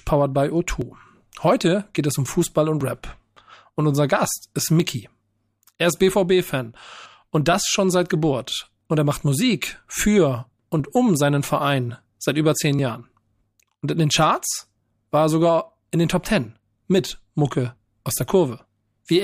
powered by O2. Heute geht es um Fußball und Rap. Und unser Gast ist Mickey. Er ist BVB-Fan und das schon seit Geburt. Und er macht Musik für und um seinen Verein seit über zehn Jahren. Und in den Charts war er sogar in den Top Ten mit Mucke aus der Kurve. Wie